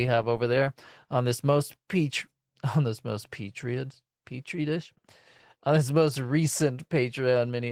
have over there on this most peach, on this most Petri dish. On this most recent Patreon mini